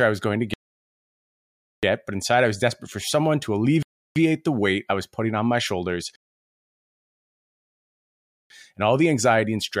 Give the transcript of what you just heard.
I was going to get, but inside I was desperate for someone to alleviate the weight I was putting on my shoulders and all the anxiety and stress